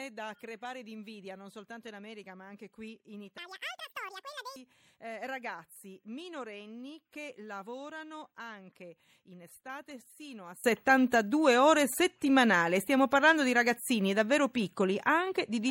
n'è da crepare d'invidia, non soltanto in America ma anche qui in Italia. Altra storia, quella dei eh, ragazzi minorenni che lavorano anche in estate sino a 72 ore settimanali. Stiamo parlando di ragazzini davvero piccoli, anche di,